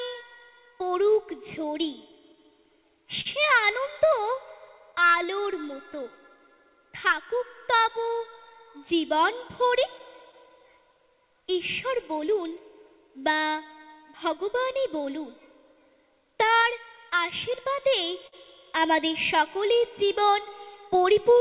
পড়ুক ঝরি সে আনন্দ আলোর মতো থাকুক তব জীবন ভরে ঈশ্বর বলুন বা ভগবানই বলুন তার আশীর্বাদেই আমাদের সকলের জীবন পরিপূর্ণ